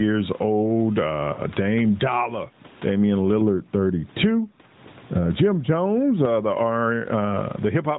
years old. Uh, Dame Dolla, Damian Lillard, 32. Uh, Jim Jones, uh, the R, uh, the hip hop